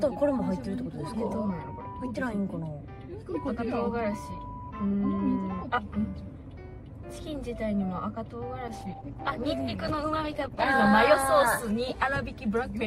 とはこれも入ってるってことですか入ってないんかな赤唐辛子うんあチキン自体にも赤唐辛子あニンニクの旨味たっぷりのマヨソースに粗挽きブラックペ